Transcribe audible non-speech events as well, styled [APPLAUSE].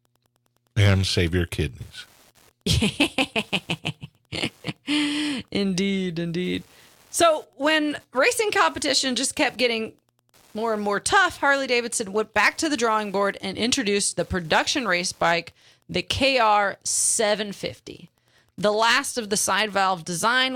and save your kidneys. [LAUGHS] indeed, indeed. So when racing competition just kept getting more and more tough, Harley Davidson went back to the drawing board and introduced the production race bike, the KR 750. The last of the side valve design